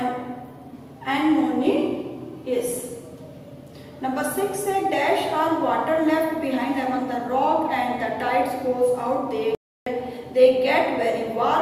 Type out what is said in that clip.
एनमोनी इस number six है dash are water left behind the rock and the tides goes out they get very warm